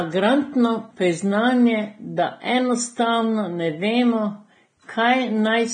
Flagrantno priznanje, da enostavno ne vemo, kaj naj